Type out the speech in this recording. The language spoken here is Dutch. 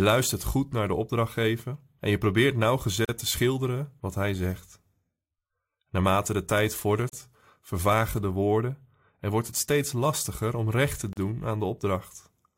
luistert goed naar de opdrachtgever en je probeert nauwgezet te schilderen wat hij zegt. Naarmate de tijd vordert, vervagen de woorden en wordt het steeds lastiger om recht te doen aan de opdracht.